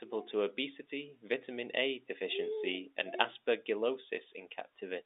to obesity, vitamin A deficiency, and aspergillosis in captivity.